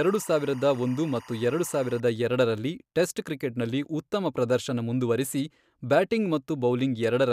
ಎರಡು ಸಾವಿರದ ಒಂದು ಮತ್ತು ಎರಡು ಸಾವಿರದ ಎರಡರಲ್ಲಿ ಟೆಸ್ಟ್ ಕ್ರಿಕೆಟ್ನಲ್ಲಿ ಉತ್ತಮ ಪ್ರದರ್ಶನ ಮುಂದುವರಿಸಿ, ಬ್ಯಾಟಿಂಗ್ ಮತ್ತು ಬೌಲಿಂಗ್ ಎರಡರಲ್ಲೂ